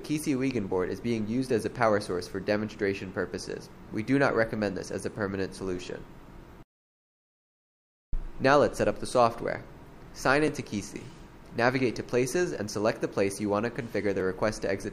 Kisi Wiegand board is being used as a power source for demonstration purposes. We do not recommend this as a permanent solution. Now let's set up the software. Sign into Kisi. Navigate to Places and select the place you want to configure the request to exit